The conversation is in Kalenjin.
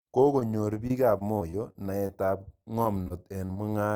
Kokonyor piik ap Moyo naet ak ng'omnot eng' mung'aret.